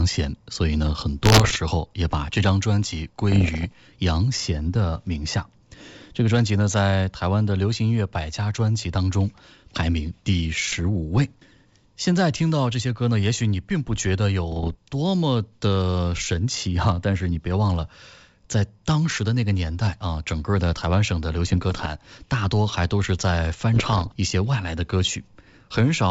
贤，所以呢，很多时候也把这张专辑归于杨贤的名下。这个专辑呢，在台湾的流行音乐百家专辑当中排名第十五位。现在听到这些歌呢，也许你并不觉得有多么的神奇哈，但是你别忘了，在当时的那个年代啊，整个的台湾省的流行歌坛大多还都是在翻唱一些外来的歌曲。很少